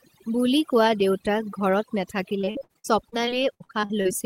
বুলি কোৱা দেউতাক ঘৰত নেথাকিলে স্বপ্নালীয়ে উশাহ লৈছিল